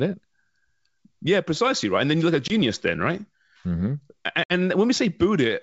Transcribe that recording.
in. Yeah, precisely right. And then you look at genius, then right. Mm-hmm. And when we say boot it,